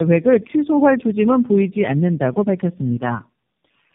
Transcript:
계획을 취소할 조짐은 보이지 않는다고 밝혔습니다.